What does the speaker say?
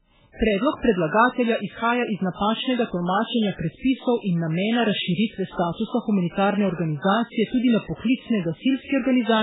Predlog predlagatelja izhaja iz napačnega tolmačenja predpisov in namena razširitve statusa humanitarne organizacije tudi na poklicne gasilske organizacije,